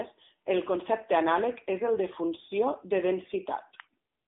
el concepte anàleg és el de funció de densitat.